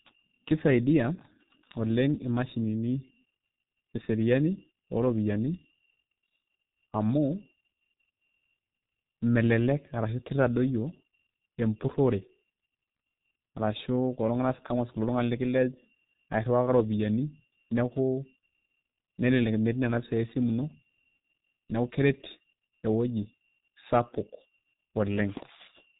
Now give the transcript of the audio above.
kisaidia oleng imashini eseriani ooropiyiani, amu melelek arashu kitadoyio, empurore, arashu kulo tunganak, scammers ltungani likilej ekiriwaki iropiyiani neeku, nelelek metii nena pisai esimu ino. neeku keret eweuji sapuk oleng.